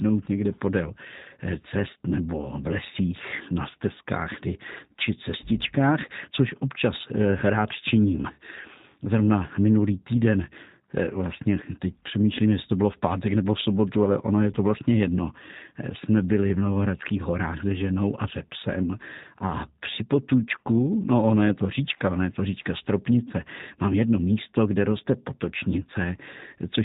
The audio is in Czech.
kupnout někde podél eh, cest nebo v lesích, na stezkách či cestičkách, což občas eh, rád činím. Zrovna minulý týden Eh, vlastně teď přemýšlím, jestli to bylo v pátek nebo v sobotu, ale ono je to vlastně jedno. Eh, jsme byli v Novohradských horách se ženou a se psem a při potůčku, no ono je to říčka, ono je to říčka Stropnice, mám jedno místo, kde roste potočnice, což